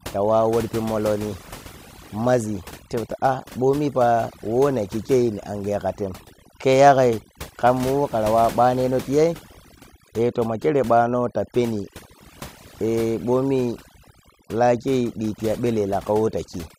ta wawar pimolloni mazi tepta ah, ɓommi ga whenakhi kei ni angoi ka ter khei yagai? Kam whe kam wawn ɓanneno ti yay? Eh toh ma khen ɓano da peni eh ɓomi lakei dhi tiya belela ka wo da chi